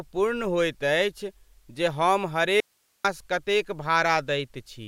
तनावपूर्ण होइत अछि जे हम हरेक मास कतेक भाड़ा दैत छी।